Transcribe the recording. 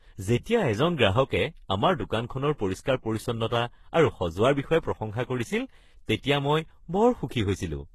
যেতিয়া এজন গ্ৰাহকে আমাৰ দোকানখনৰ পৰিষ্কাৰ-পৰিচ্ছন্নতা আৰু সজোৱাৰ বিষয়ে প্ৰশংসা কৰিছিল তেতিয়া মই বৰ সুখী হৈছিলোঁ।